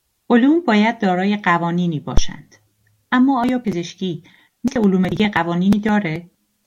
علوم باید دارای قوانینی باشند. اما آیا پزشکی مثل علوم دیگه قوانینی داره؟